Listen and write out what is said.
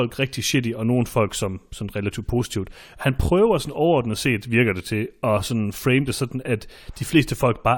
folk rigtig shitty, og nogle folk som sådan relativt positivt. Han prøver sådan overordnet set, virker det til, at sådan frame det sådan, at de fleste folk bare